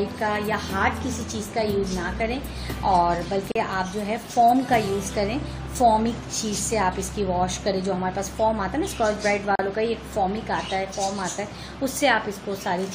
का या हार्ड किसी चीज़ का यूज़ ना करें और बल्कि आप जो है फॉर्म का यूज़ करें फॉमिक चीज़ से आप इसकी वॉश करें जो हमारे पास फॉर्म आता है ना स्कॉच ब्राइट वालों का ही एक फॉमिक आता है फॉर्म आता है उससे आप इसको सारी